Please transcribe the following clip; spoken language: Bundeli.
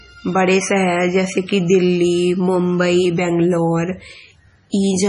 बड़े शहर जैसे कि दिल्ली मुंबई बेंगलोर ई